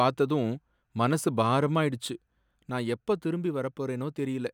பாத்ததும் மனசு பாரமாயிடுச்சு. நான் எப்ப திரும்பி வரப்போறேனோ தெரியல.